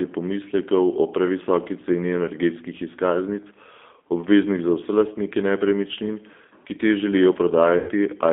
pomislekov o previsoki ceni energetskih izkaznic, obveznih za vse lastnike nepremičnin, ki te želijo prodajati